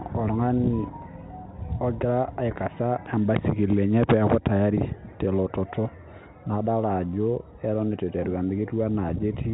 oltung'ani ogira aikaza ebaisikil enye pee eku tayari telototo nadolita Ajo keton eitu enteru amu ketieu ena aji